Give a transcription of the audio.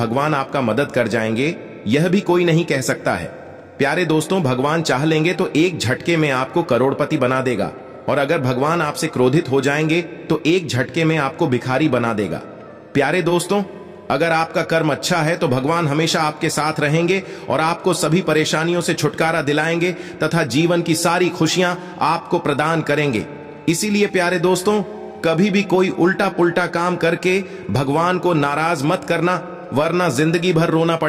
भगवान आपका मदद कर जाएंगे यह भी कोई नहीं कह सकता है प्यारे दोस्तों भगवान चाह लेंगे तो एक झटके में आपको करोड़पति बना देगा और अगर भगवान आपसे क्रोधित हो जाएंगे तो एक झटके में आपको भिखारी बना देगा प्यारे दोस्तों अगर आपका कर्म अच्छा है तो भगवान हमेशा आपके साथ रहेंगे और आपको सभी परेशानियों से छुटकारा दिलाएंगे तथा जीवन की सारी खुशियां आपको प्रदान करेंगे इसीलिए प्यारे दोस्तों कभी भी कोई उल्टा पुल्टा काम करके भगवान को नाराज मत करना वरना जिंदगी भर रोना